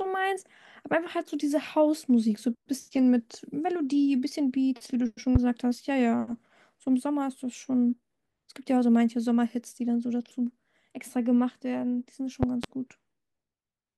meins, aber einfach halt so diese Hausmusik, so ein bisschen mit Melodie, ein bisschen Beats, wie du schon gesagt hast. Ja, ja. So im Sommer ist das schon. Es gibt ja auch so manche Sommerhits, die dann so dazu extra gemacht werden. Die sind schon ganz gut.